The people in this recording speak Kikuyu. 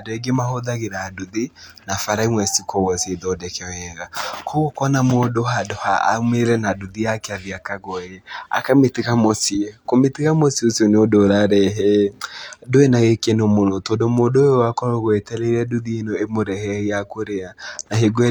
andũ aingĩ mahuthagĩra nduthi na bara imwe cikoragwo ciĩ thondeke wega. Kũguo ũkona mũndũ handũ ha aumĩre na nduthi yake athiĩ akagũe ĩĩ, akamĩtiga mũciĩ. Kũmĩtiga mũciĩ ũcio nĩ ũndũ ũrarehe, ndũrĩ na gĩkeno mũno. Tondũ mũndũ ũyũ akoragwo etererie nduthi ĩno ĩmũrehere gĩa kũrĩa. Na hingo